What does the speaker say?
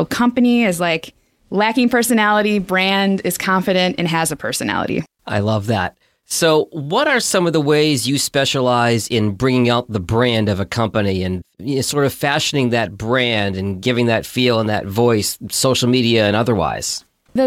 company is like lacking personality, brand is confident and has a personality. I love that. So, what are some of the ways you specialize in bringing out the brand of a company and you know, sort of fashioning that brand and giving that feel and that voice, social media and otherwise? The